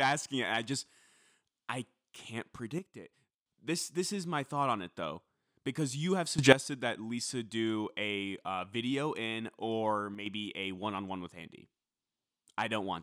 asking it. I just I can't predict it. This this is my thought on it though, because you have suggested that Lisa do a uh, video in or maybe a one on one with Andy. I don't want